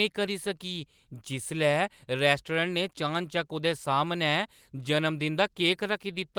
नेईं करी सकी जिसलै रैस्टोरैंट ने चानचक्क उʼदे सामनै जनमदिन दा केक रक्खी दित्ता।